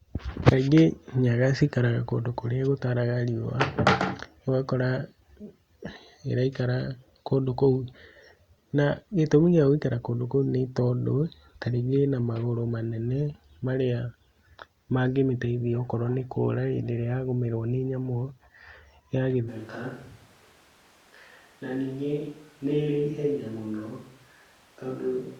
Kaingĩ nyaga cikaraga kũndũ kũrĩa gũtaraga riũa, ũgakora ĩraikara kũndũ kũu. Na gĩtumi gĩa gũikara kũndũ kũu nĩ tondũ ta rĩngĩ ĩna magũrũ manene marĩa mangĩmĩteithia ũkorwo nĩ kũra hĩndĩ ĩrĩa yagũmĩrwo nĩ nyamũ ya gĩthaka. Na ningĩ nĩrĩ ihenya mũno, tondũ